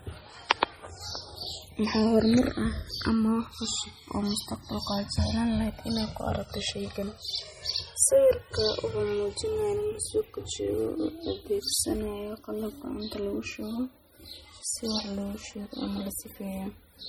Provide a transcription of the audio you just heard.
Maxa horumar ah ama wax cusub oo mustaqbalka oo aad Jeclaan lahayd inaad kuarakto sheygan, sawirka wuxu mujinaya nin suqaa jogoo oo adegsano gool gacanta lagushuwo, sii wax logushido ama logusifeyo,